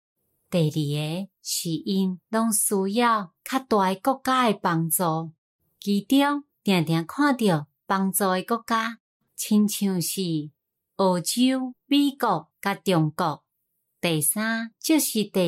第二个是因拢需要较大国家诶帮助，其中常常看到帮助诶国家，亲像是欧洲、美国甲中国。第三，就是地